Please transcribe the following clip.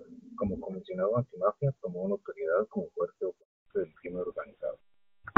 Como comisionado anti-Mafia, tomó notoriedad como fuerte oponente del crimen organizado.